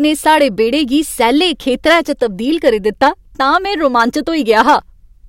ने साढ़े बेह्ड़े गी सैल्ले खेतरै च तब्दील करी दित्ता तां में रोमांचत होई गेआ हा।